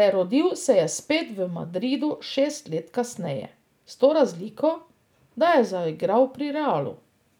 Prerodil se je spet v Madridu šest let kasneje, s to razliko, da je zaigrali pri Realu.